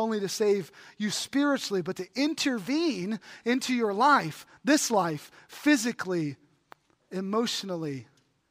only to save you spiritually, but to intervene into your life, this life, physically, emotionally,